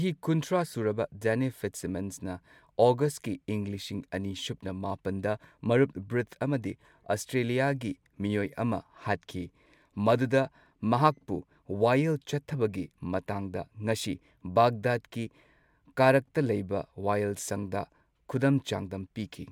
ꯀꯨꯟꯊ꯭ꯔꯥ ꯁꯨꯔꯕ ꯗꯥꯅꯤ ꯐꯤꯠꯁꯤꯃꯟꯁꯅ ꯑꯣꯒꯁ꯭ꯠꯀꯤ ꯏꯪ ꯂꯤꯁꯤꯡ ꯑꯅꯤ ꯁꯨꯞꯅ ꯃꯥꯄꯟꯗ ꯃꯔꯨꯞ ꯕ꯭ꯔꯤꯠ ꯑꯃꯗꯤ ꯑꯁꯇ꯭ꯔꯦꯂꯤꯌꯥꯒꯤ ꯃꯤꯑꯣꯏ ꯑꯃ ꯍꯥꯠꯈꯤ꯫ ꯃꯗꯨꯗ ꯃꯍꯥꯛꯄꯨ ꯋꯥꯌꯦꯜ ꯆꯠꯊꯕꯒꯤ ꯃꯇꯥꯡꯗ ꯉꯁꯤ ꯕꯥꯒꯗꯥꯗꯀꯤ ꯀꯥꯔ꯭ꯈꯇ ꯂꯩꯕ ꯋꯥꯌꯦꯜꯁꯪꯗ ꯈꯨꯗꯝ ꯆꯥꯡꯗꯝ ꯄꯤꯈꯤ꯫